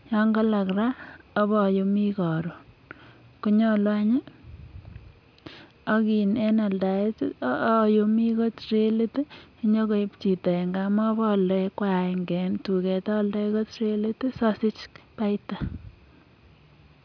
yon kolok raa oboyumii korun, konyolu anyi ak in en aldaet tii oyumii ko trelit tii sinyokoib chito en gaa mobo oldoi kwagenge en tukuk oldoi ko trelit sosich baita.